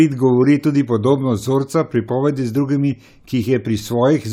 prid govori tudi podobnost vzorca pripovedi z drugimi, ki jih je pri svojih